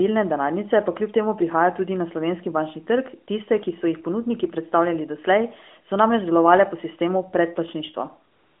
mobilne denarnice pa kljub temu prihaja tudi na slovenski bančni trg, tiste, ki so jih ponudniki predstavljali doslej, so namreč delovale po sistemu predplačništva.